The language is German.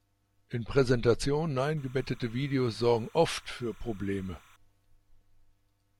In Präsentationen eingebettete Videos sorgen oft für Probleme.